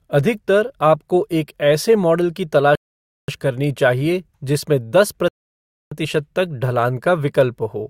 अधिकतर, आपको एक ऐसे मॉडल की तलाश करनी चाहिए जिसमें दस प्रतिशत तक ढलान का विकल्प हो।